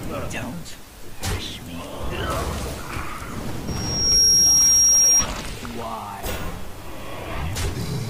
Don't push me. Why?